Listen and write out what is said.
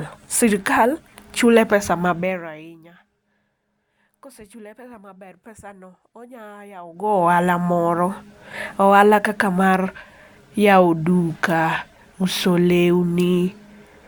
sirikal chule pesa maber ahinya . Kosechule pesa maber pesa no onya yawo go ohala moro . Ohala kaka mar yawo duka ,uso lewni,